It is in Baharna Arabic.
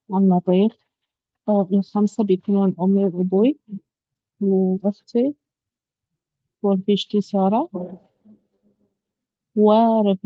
على المريخ الخمسة بيكونون امي وابوي واختي ورفيجتي سارة ورفيجتي